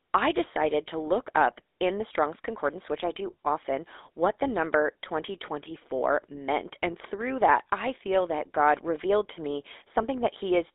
I decided to look up in the Strong's Concordance, which I do often, what the number 2024 meant. And through that, I feel that God revealed to me something that He is